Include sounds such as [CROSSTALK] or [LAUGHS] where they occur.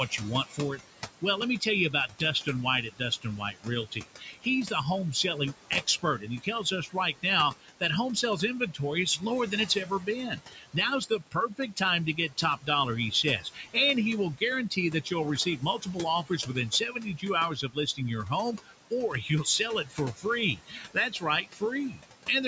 what you want for it? Well, let me tell you about Dustin White at Dustin White Realty. He's the home selling expert, and he tells us right now that home sales inventory is lower than it's ever been. Now's the perfect time to get top dollar, he says, and he will guarantee that you'll receive multiple offers within 72 hours of listing your home, or [LAUGHS] you'll sell it for free. That's right free. And